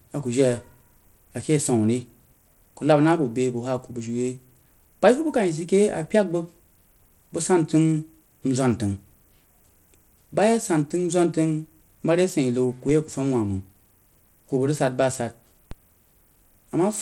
a ku jii ake asəun ri ku nah bwo bachadə huwa ku bujiu ri ba hubba ka sid yei a pyək bəg bək san təng nzwan təng bayi asun təng-mzwan təng mare asein nau ku fam wa məng hubba rig sad-ba-sad ama